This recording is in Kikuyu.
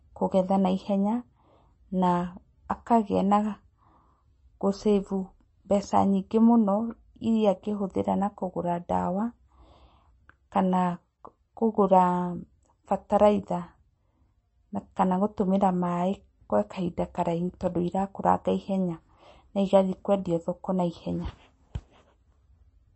kũgetha na ihenya na akagĩa na gũsave mbeca nyingĩ mũno iria angĩhũthĩra na kũgũra dawa kana kũgũra bataraitha kana gũtũmĩra maĩ gwa kahinda karaihu tondũ irakũranga na ihenya na igathiĩ kwendio thoko na ihenya.